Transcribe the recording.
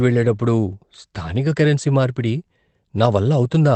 వెళ్ళేటప్పుడు స్థానిక కరెన్సీ మార్పిడి నా వల్ల అవుతుందా